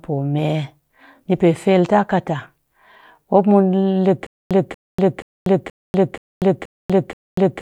poome ni pe fel takat'a mop mun le